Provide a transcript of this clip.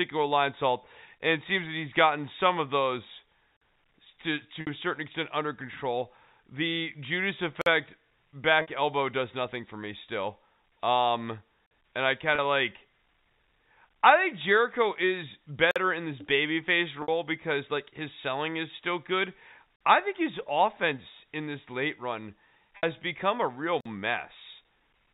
particular Lionsault, and it seems that he's gotten some of those to to a certain extent under control. The Judas effect back elbow does nothing for me still, um, and I kind of like I think Jericho is better in this babyface role because like his selling is still good. I think his offense in this late run has become a real mess.